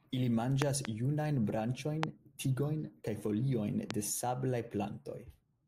Ili manĝas junajn branĉojn, tigojn kaj foliojn de sablaj plantoj.